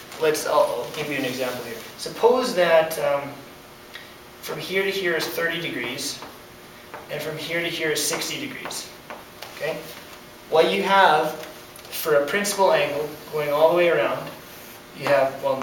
let's, I'll, I'll, give you an example here. Suppose that um, from here to here is 30 degrees, and from here to here is 60 degrees, okay? What you have for a principal angle going all the way around, you have, well,